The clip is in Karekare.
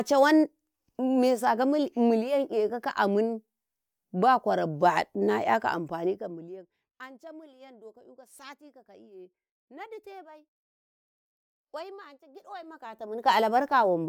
cawan masaka mil, miliyam ekaka ammin baƙwaro baɗu na'yaka amfanika milliyam, ance milliyam doh ka'yuka sati ka ka'iye naditebai ƙwayin ma ance gid ƙwayin ma kata manaka albarka wumbai